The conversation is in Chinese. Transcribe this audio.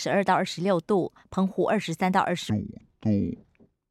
十二到二十六度，澎湖二十三到二十五度。